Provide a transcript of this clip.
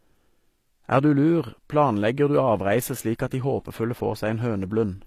Er du lur, planlegger du avreise slik at de håpefulle får seg en høneblund.